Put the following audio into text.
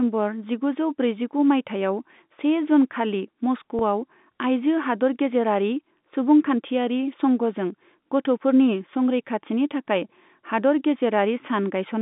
November जिगुजौ ब्रैजिगु मायथाइयाव, से जुन खालि मस्क'आव आइजो हादोरगेजेरारि सुबुंखान्थियारि संघजों गथ'फोरनि संरैखाथिनि थाखाय हादोरगेजेरारि सान गायसननाय